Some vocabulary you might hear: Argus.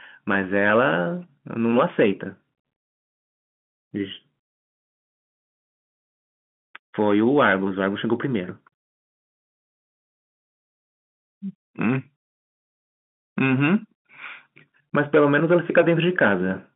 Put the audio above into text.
Mas ela não aceita. Foi o Argus, o Argus chegou primeiro. Hum, Uhum. Mas pelo menos ela fica dentro de casa.